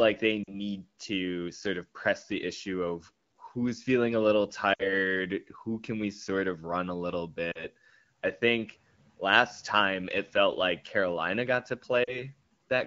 like they need to sort of press the issue of who's feeling a little tired, who can we sort of run a little bit. I think last time it felt like Carolina got to play that